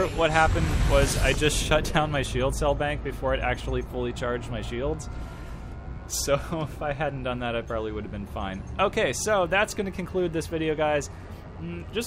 what happened was I just shut down my shield cell bank before it actually fully charged my shields. So if I hadn't done that, I probably would have been fine. Okay, so that's going to conclude this video, guys. Mm, just